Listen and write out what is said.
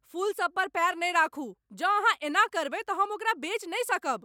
फूलसभ पर पैर नहि राखू! जौं अहाँ एना करबै तऽ हम ओकरा बेच नहि सकब!